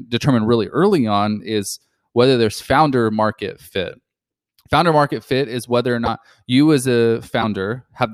determine really early on is whether there's founder market fit. Founder market fit is whether or not you, as a founder, have